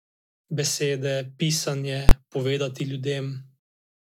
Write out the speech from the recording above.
Besede, pisanje, povedati ljudem.